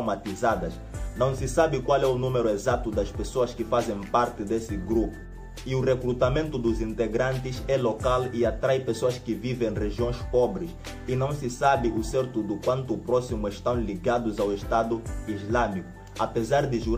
traumatizadas. Não se sabe qual é o número exato das pessoas que fazem parte desse grupo e o recrutamento dos integrantes é local e atrai pessoas que vivem em regiões pobres e não se sabe o certo do quanto próximo estão ligados ao Estado Islâmico, apesar de